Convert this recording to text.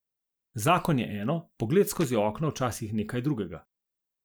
Zakon je eno, pogled skozi okno včasih nekaj drugega.